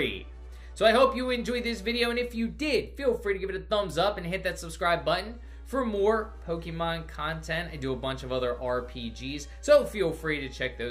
So I hope you enjoyed this video, and if you did, feel free to give it a thumbs up and hit that subscribe button for more Pokemon content. I do a bunch of other RPGs, so feel free to check those